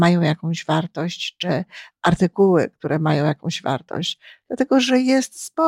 mają jakąś wartość, czy artykuły, które mają jakąś wartość. Dlatego, że jest